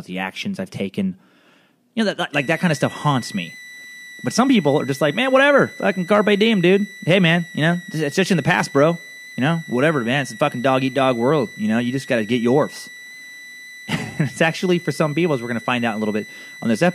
the actions I've taken. You know that, that like that kind of stuff haunts me. But some people are just like, man, whatever, fucking carpe diem, dude. Hey, man, you know, it's just in the past, bro. You know, whatever, man. It's a fucking dog eat dog world. You know, you just got to get yours. it's actually for some people, as we're going to find out a little bit on this